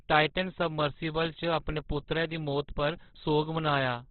Titan submersible च अपने पुत्तरै दी मौती पर सोग मनाया।